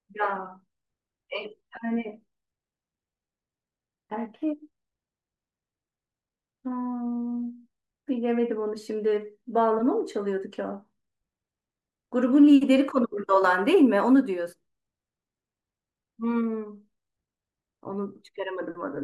Ya. Yani erkek. Hmm, bilemedim onu şimdi. Bağlama mı çalıyordu ki o? Grubun lideri konumunda olan değil mi? Onu diyorsun. Hmm, onu çıkaramadım adını.